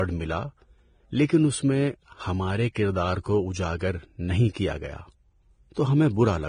ملا لیکن اس میں ہمارے کردار کو اجاگر نہیں کیا گیا تو ہمیں برا